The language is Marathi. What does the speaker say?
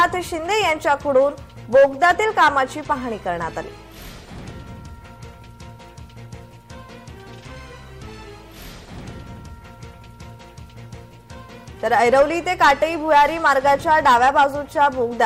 शिंदे यांच्याकडून बोगद्यातील कामाची पाहणी करण्यात आली तर ऐरवली ते काटई भुयारी मार्गाच्या डाव्या बाजूच्या बोगद्यात